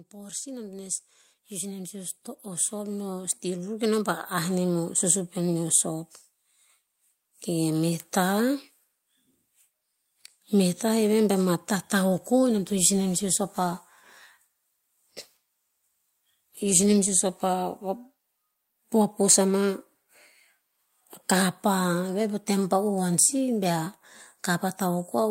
por sih nom to nes ius inem sih o sto- sop meo stirvur kenom pa ah nem o susapen meo sop. Ok meh tah, meh tah iven ba ina tah tahoko nom to ius inem sih o sop pah, ius inem sih o sop pa va- vapos ama, a kapa veh po tan pa uhuon sih bea kapa ta hook a